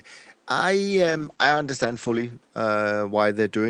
I um I understand fully uh, why they're doing